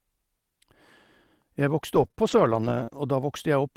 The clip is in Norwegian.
Jeg vokste opp på Sørlandet, og da vokste jeg opp